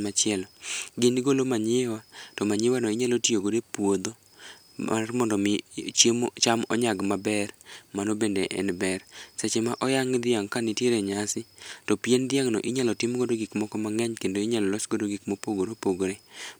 machielo, gi golo manure to manure[cd] no inyalo tiyo godo e puodho mar mondo mi cham onyag maber mano bende en ber, seche ma oyang' dhiang ka nitiere nyasi to pien dhiang no inyalo tim go gik moko mang'eny kendo inyalo los godo gik mopogore opogore